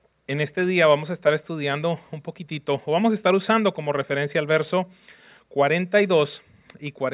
en este día vamos a estar estudiando un poquitito o vamos a estar usando como referencia al verso 42 y